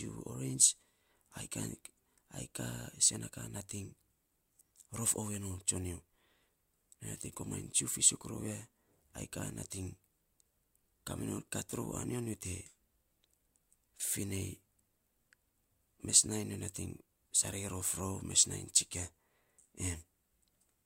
jiu oreins ai kan ai kaa sen na kaa nating rof oovei non tsonyo. Nyo komainy jiu fiisok rou ya ai kaa nating kat varonyo nyo te fi nei, mes nainy neo nating sarei rof rou ge mes nainy tsikia eh.